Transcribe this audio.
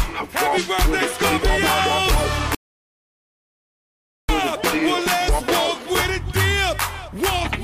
I Happy birthday, Scorpio!